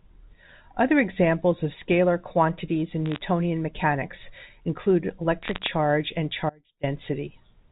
Other examples of scalar quantities in Newtonian mechanics include electric charge and charge density.